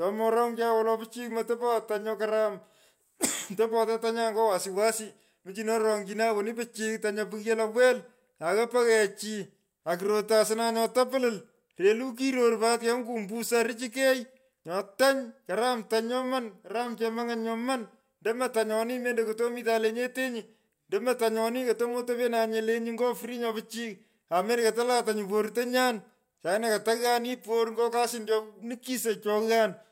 tomo ronychan nye wolo pichiy. motoponye tany nyo karam. topo tetanyan ny’o wasi wasi. Muchino ronychinon woni pichiy tonyaa bighyo lowel aghaa peghechi akurotu asna nyo tapilil. relu kiror pat keny’wun kumbus aa richikei. Nyo tany. karam tany nyoman. karam chemung’any nyoman. ndomo tanyoni mendo kotomitan lenyetenyi. ndomo tanyeni koto motopenyane lenyi. ng’o free nyo pichiy aa melo ketelata nyuu portonyan. saangine koto ghaa ani porr nyo kasin cho nikisech cho yiaan.